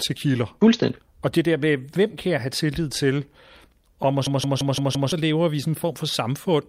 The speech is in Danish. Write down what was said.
til kilder. Fuldstændig. Og det der med, hvem kan jeg have tillid til? Og måske så lever vi i sådan en form for samfund,